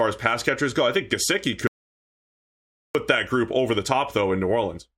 far as pass catchers go. I think Gesicki could put that group over the top, though, in New Orleans.